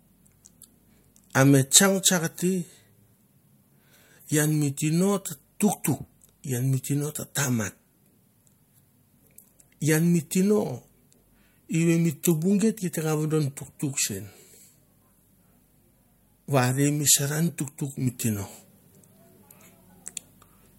a me tsang tsaxiti ian mi tino ta tuktuk ian mi tino ma taman ian mi tino even mo tuburggei gitakap vedon mi tuktuksen wa mi saran tuktuk mi tino